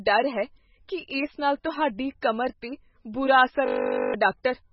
ਡਰ ਹੈ ਕੀ ਇਸ ਨਾਲ ਤੁਹਾਡੀ ਕਮਰ 'ਤੇ ਬੁਰਾ ਅਸਰ ਡਾਕਟਰ